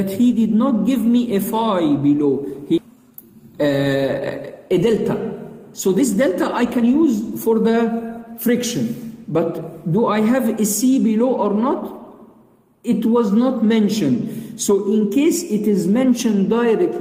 that he did not give me a phi below. He uh, a delta. So this delta I can use for the friction. But do I have a C below or not? It was not mentioned. So in case it is mentioned directly